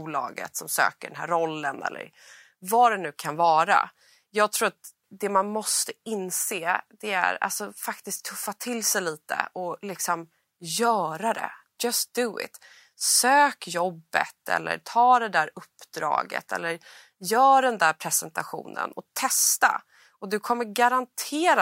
bolaget som söker den här rollen eller vad det nu kan vara. Jag tror att det man måste inse det är alltså faktiskt tuffa till sig lite och liksom göra det. Just do it. Sök jobbet eller ta det där uppdraget eller gör den där presentationen och testa. Och du kommer garanterat